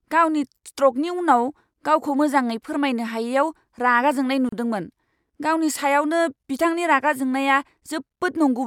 गावनि स्ट्रकनि उनाव गावखौ मोजाङै फोरमायनो हायैआव रागा जोंनाय नुदोंमोन। गावनि सायावनो बिथांनि रागा जोंनाया जोबोद नंगुबैमोन।